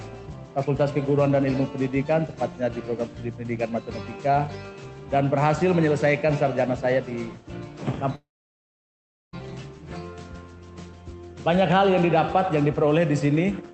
Fakultas Keguruan dan Ilmu Pendidikan, tepatnya di program studi pendidikan matematika, dan berhasil menyelesaikan sarjana saya di kampus Banyak hal yang didapat, yang diperoleh di sini